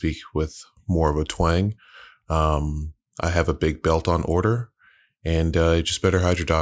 speak with more of a twang. Um, I have a big belt on order, and uh, just better hide your